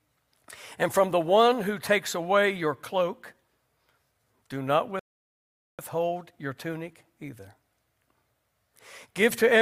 And from the one who takes away your cloak, do not withhold your tunic either. Give to